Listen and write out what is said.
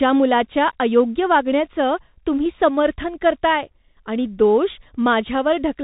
मुलाच्या अयोग्य वागण्याचं तुम्ही समर्थन करताय आणि दोष माझ्यावर